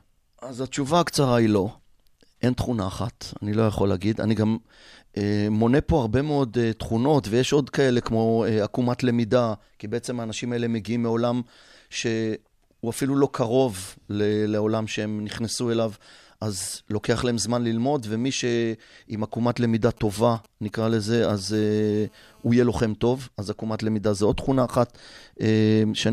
אז התשובה הקצרה היא לא. אין תכונה אחת, אני לא יכול להגיד. אני גם אה, מונה פה הרבה מאוד אה, תכונות, ויש עוד כאלה כמו אה, עקומת למידה, כי בעצם האנשים האלה מגיעים מעולם שהוא אפילו לא קרוב ל- לעולם שהם נכנסו אליו. אז לוקח להם זמן ללמוד, ומי שעם עקומת למידה טובה, נקרא לזה, אז uh, הוא יהיה לוחם טוב, אז עקומת למידה זה עוד תכונה אחת uh, שאני